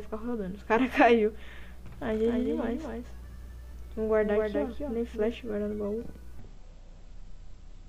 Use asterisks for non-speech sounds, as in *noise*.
ficar rodando. Os caras *laughs* caiu. Ah, GG é demais. Vamos guardar aqui, ó. Nem flash, guardar no baú.